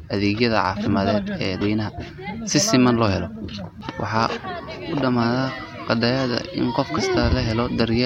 adeegyada caafimaad ee dadweynaha si siman loo helo. Waxa uu damaanad qaadayaa in qof kastaa helo daryeel